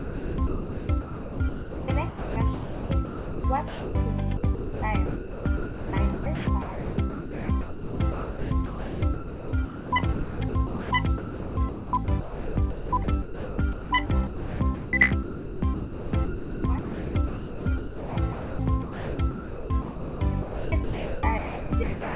life. Timer starts now. What do you think is the answer? Communicative style is defined by